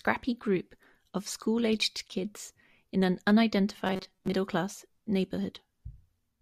scrappy group of school-aged kids in an unidentified, middle-class neighborhood.